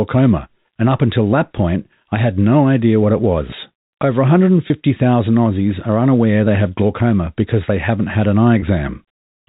glaucoma, and up until that point, I had no idea what it was. Over 150,000 Aussies are unaware they have glaucoma because they haven't had an eye exam.